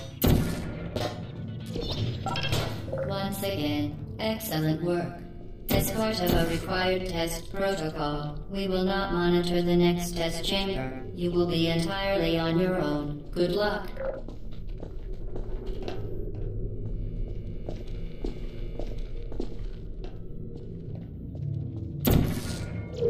Once again, excellent work. As part of a required test protocol, we will not monitor the next test chamber. You will be entirely on your own. Good luck.